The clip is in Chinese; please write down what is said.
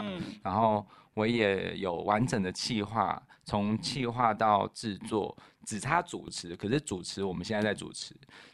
嗯，然后我也有完整的企划，从企划到制作，只差主持。可是主持，我们现在在主持，